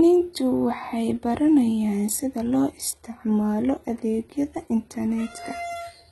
Muwaadiniintu waxay baranayaan sida loo isticmaalo adeegyada internetka.